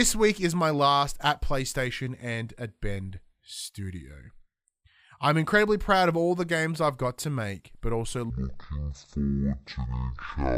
This week is my last at PlayStation and at Bend Studio. I'm incredibly proud of all the games I've got to make, but also looking forward to new